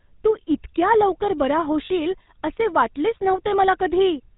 तू इतक्या लवकर बरा होशील असे वाटलेच नव्हते मला कधी.